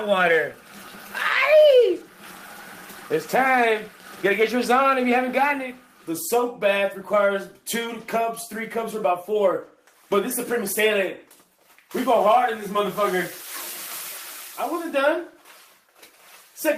water. Aye. It's time. You gotta get yours on if you haven't gotten it. The soap bath requires two cups, three cups, or about four. But this is Supreme Assailant, we go hard in this motherfucker. I wasn't done. Second